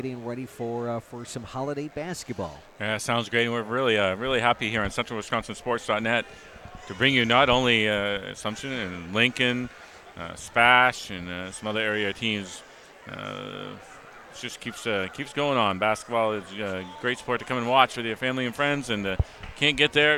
getting ready for uh, for some holiday basketball. Yeah, sounds great. And we're really really happy here on CentralWisconsinSports.net to bring you not only uh, Assumption and Lincoln, uh, Spash, and uh, some other area teams. it just keeps keeps going on. Basketball is a great sport to come and watch with your family and friends. And can't get there,